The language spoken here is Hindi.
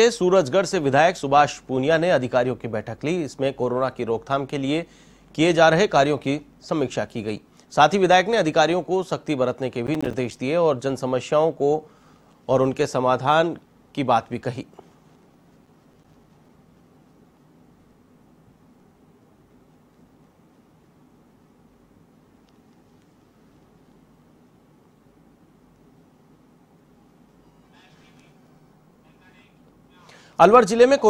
के सूरजगढ़ से विधायक सुभाष पूनिया ने अधिकारियों की बैठक ली इसमें कोरोना की रोकथाम के लिए किए जा रहे कार्यों की समीक्षा की गई साथ ही विधायक ने अधिकारियों को सख्ती बरतने के भी निर्देश दिए और जन समस्याओं को और उनके समाधान की बात भी कही अलवर जिले में